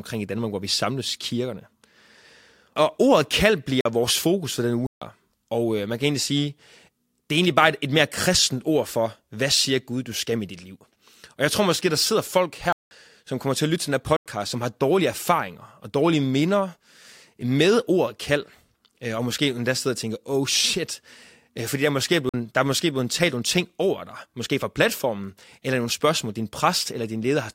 omkring i Danmark, hvor vi samles kirkerne. Og ordet kald bliver vores fokus for den uge her. Og øh, man kan egentlig sige, det er egentlig bare et, et mere kristent ord for, hvad siger Gud, du skal med dit liv? Og jeg tror måske, der sidder folk her, som kommer til at lytte til den her podcast, som har dårlige erfaringer og dårlige minder med ordet kald. Øh, og måske endda sidder og tænker, oh shit, Øh, fordi der er måske blevet, der er måske blevet talt nogle ting over dig, måske fra platformen, eller nogle spørgsmål, din præst eller din leder har